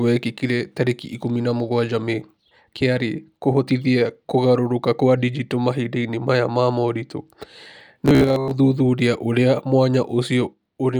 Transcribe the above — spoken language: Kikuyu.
wekĩkire 17 Mĩĩ . Kĩarĩ "Kuhotithia Kũgarũrũka kwa Digito mahinda-inĩ maya ma moritũ". Nĩ wega gũthuthuria ũrĩa mwenya ucio urĩ